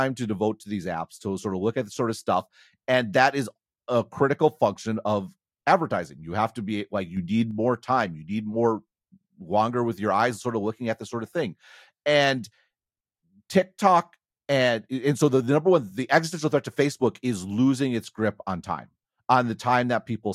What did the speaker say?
to devote to these apps to sort of look at the sort of stuff, and that is a critical function of advertising. You have to be like you need more time. You need more longer with your eyes sort of looking at this sort of thing. And TikTok and and so the, the number one the existential threat to Facebook is losing its grip on time, on the time that people